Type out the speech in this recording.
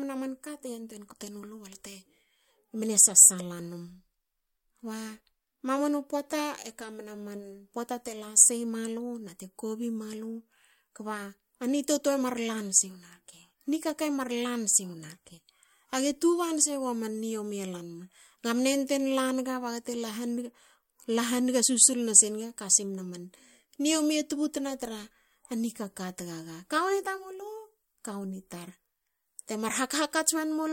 manka te kte nulu balte mne sasala num. Mamana poata e kamna man poata te la sei malu nate kobi malu kba nitotoa e mar lan si wna rke. A ni totoa e mar lan si wna rke. Age tuba senga man ni yomi e lan ma. Aga mne yantuein la nga baga te la hange susul nasinga. kasimna man ni yomi e tubutna tra a nikaka tagaga. Ka woni tamulu ka woni tar. Te mar hak hakats wen mulu.